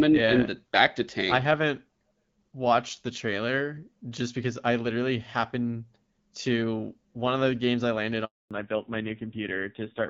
yeah. in the back to tank. I haven't watched the trailer just because I literally happened to one of the games I landed when I built my new computer to start